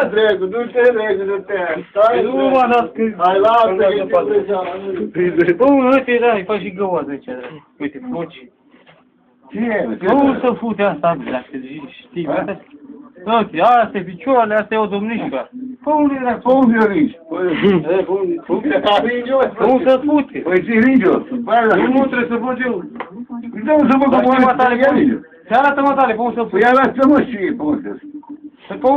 dregu, du-te regu, du-te. Stai, nu mă las că... Hai, lasă, că te poate. Bun, uite, da, îi faci și găoază aici. Da. Uite, fugi. Ce? Cum să fute asta, dacă știi? Toți, astea e picioarele, astea e o domnișcă. Păi, cum le cum Vioriș? Cum te păi, Cum să fute? Păi ți ringio. Păi, nu trebuie să faci eu. Uite-mă să văd cum mă tale pe ringio. Ce arată mă tale, cum să fute? Păi arată-mă și e bun să Cum